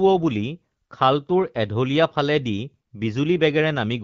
অ বুলি খালটোৰ এঢলীয়া ফালে দি বিজুলী বেগেৰে নামি